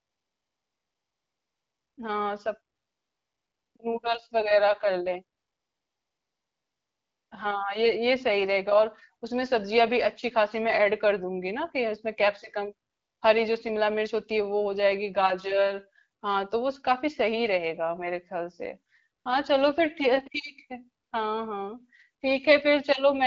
हाँ सब नूडल्स वगैरह कर ले हाँ ये ये सही रहेगा और उसमें सब्जियां भी अच्छी खासी मैं ऐड कर दूंगी ना कि इसमें कैप्सिकम हरी जो शिमला मिर्च होती है वो हो जाएगी गाजर हाँ तो वो काफी सही रहेगा मेरे ख्याल से हाँ चलो फिर ठी- ठीक है हाँ हाँ ठीक है फिर चलो मैं